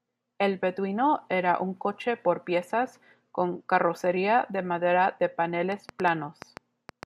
El "Beduino" era un coche por piezas con carrocería de madera de paneles planos.